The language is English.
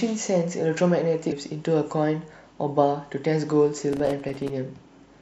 sends electromagnetic waves into A coin or bar to test gold silver and platinum